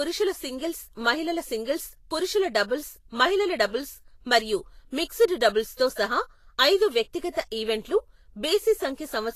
పురుషుల సింగిల్స్, మహిళల సింగిల్స్, పురుషుల డబుల్స్, మహిళల డబుల్స్ మరియు మిక్స్డ్ డబుల్స్తో సహా ఐదు వ్యక్తిగత ఈవెంట్లు బేసి సంఖ్య